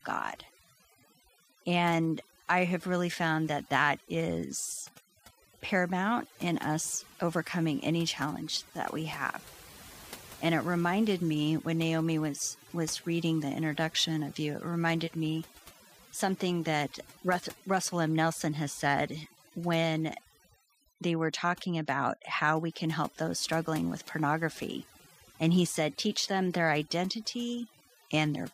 God. And I have really found that that is paramount in us overcoming any challenge that we have. And it reminded me when Naomi was was reading the introduction of you, it reminded me something that Russell M. Nelson has said when they were talking about how we can help those struggling with pornography. And he said, teach them their identity and their